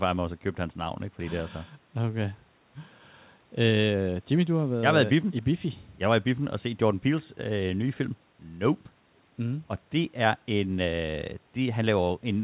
fra ham, og så købte hans navn, ikke? fordi det er så... Okay. Øh, Jimmy, du har været, jeg har været i, biffen. i Jeg var i Biffen og se Jordan Peele's øh, nye film, Nope. Mm. Og det er en... Øh, det, han laver enormt